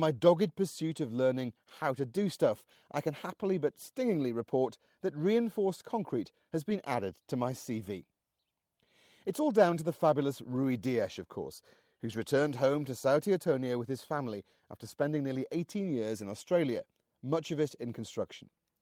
my dogged pursuit of learning how to do stuff, I can happily but stingingly report that reinforced concrete has been added to my CV. It's all down to the fabulous Rui Dias, of course, who's returned home to São Teotónio with his family after spending nearly 18 years in Australia, much of it in construction.